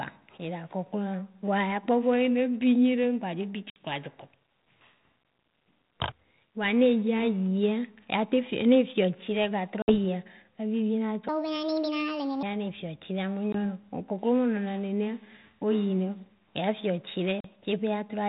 kpɔa eya kɔ klɔ, vɔa eya kpɔbe be nɛ ebi nyuiɖe, ŋgba dzo bi tsukpatsukpo. Vɔa ne edzi a yia, ya te fi- ne efiɔ tsi ɖe gba trɔ yia evivi na tsɔ wu bena nenɣ enyi bena ele nenea ne fiɔ tsi ɖea me nyo nao. k Koklo me lɔna nenea o yinɛo. Eya fiɔ tsi ɖe, tse ƒe a trɔ